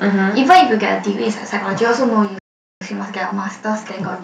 even if you get a degree in psychology also no use you must get a master then got